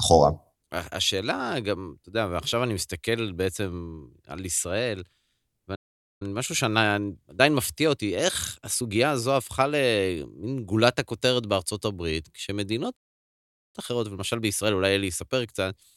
אחורה. השאלה גם, אתה יודע, ועכשיו אני מסתכל בעצם על ישראל, ומשהו שעדיין מפתיע אותי, איך הסוגיה הזו הפכה למין גולת הכותרת בארצות הברית, כשמדינות אחרות, ולמשל בישראל, אולי אלי יספר קצת,